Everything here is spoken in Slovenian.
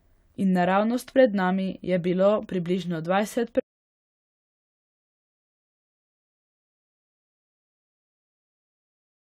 In naravnost pred nami je bilo približno dvajset